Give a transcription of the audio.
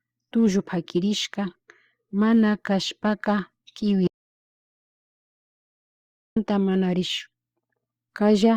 tullu pakirishka, mana kashpaka kiwirishkapish chaymata mana rish